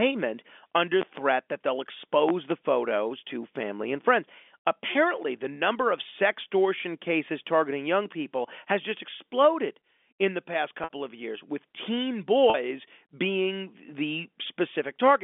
payment under threat that they'll expose the photos to family and friends. Apparently, the number of sextortion cases targeting young people has just exploded in the past couple of years, with teen boys being the specific targets,